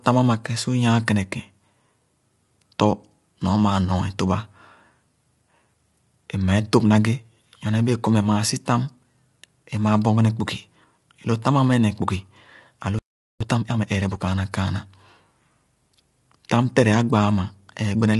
tam ãmã kè su nyàà kenekèn, tɔ nor mãã nɔr ẽẽ tõpa, è mèè tòp na ghe nyorne bẽẽ kɔr meh maa sitam è maa bɔngene kpugi è lo tam ãã meh ne kpugi. Ãlu tam é ameh ẽẽrebu kããnà. Tam tere agba ãmã ẽẽ gbene